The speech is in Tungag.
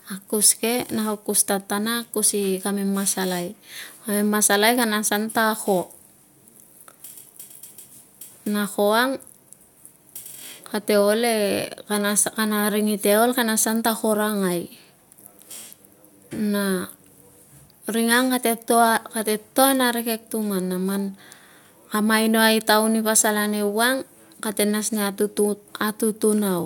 Akus ke na akukus tatana, akus i kamem masalai. Kamem masalai kana asan ta ko na ko ang kate ol e, kana asa, kana ring ite ol, kana asan ta korangai na ring ang kate toan, kate toan arikek tuman na man kam ainoai i taun i pasal ane wang, kate nas ni atutu nau.